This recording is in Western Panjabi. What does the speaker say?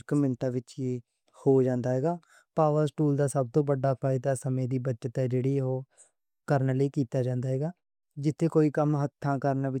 منٹاں وِچ ہو جاندا ہے، پاور ٹول دا سب توں وڈا فائدہ سمے دی بچت ہے۔ جِتھے کوئی کم ہتھاں نال کرنے